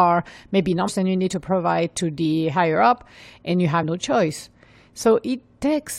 are maybe numbers that you need to provide to the higher up, and you have no choice. So it takes